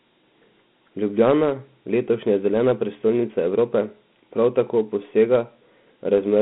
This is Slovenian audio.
Ljubljana, letošnja zelena prestolnica Evrope, prav tako posega razmeroma